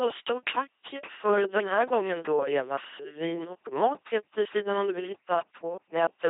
och stort tack för den här gången då Evas vin och mat heter sidan om du vill hitta på nätet.